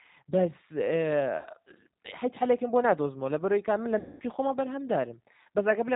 بەس هیچ هەلێکم بۆ نادۆزمەوە لە بەرۆی کام من لە خۆمە بەرهەمدارم بەزاگە بڵێم